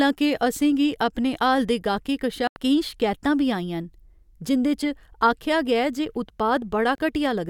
के, असें गी अपने हाल दे गाह्कें कशा केईं शकैतां बी आइयां न जिं'दे च आखेआ गेआ ऐ जे उत्पाद बड़ा घटिया